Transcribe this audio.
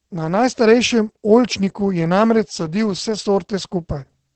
Na najstarejšem oljčniku je namreč sadil vse sorte skupaj.